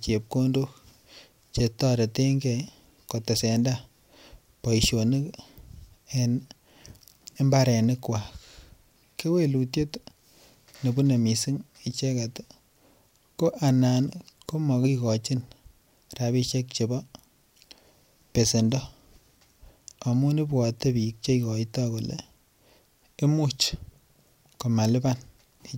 chepkondok che taretenkei kotesentai poishonik en mbarenikwak. Kewelutiet nebune mising' icheget ko anan ko makigochin rapishek chebo pesendo amu ipwate piik che ikoitai kole imuch komalipan